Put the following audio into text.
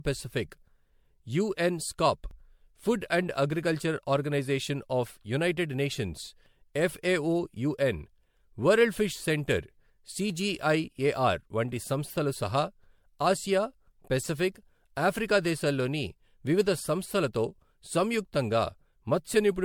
Pacific UN ESCAP, Food and Agriculture Organization of United Nations FAO UN, World Fish Center CGIAR వంటి సంస్థలుసహా Asia, Pacific, Africa దేశాల్లోని వివిధ సంస్థలతో సంయుక్తంగా మత్స్య నిపుణుడు